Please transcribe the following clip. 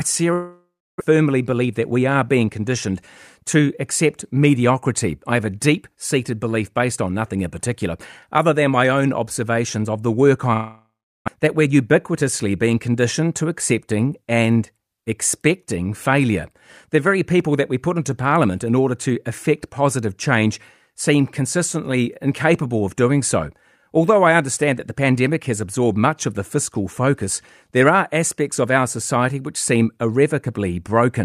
seriously, firmly believe that we are being conditioned to accept mediocrity. I have a deep seated belief based on nothing in particular, other than my own observations of the work I that we're ubiquitously being conditioned to accepting and expecting failure. The very people that we put into Parliament in order to effect positive change seem consistently incapable of doing so. Although I understand that the pandemic has absorbed much of the fiscal focus, there are aspects of our society which seem irrevocably broken.